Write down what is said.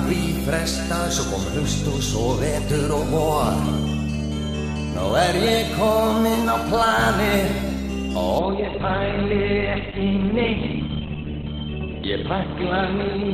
því frestað Svo kom höst og svo vetur og vor Nú er ég kominn á plani Og ég pæli ekki neitt Ég pakla mínar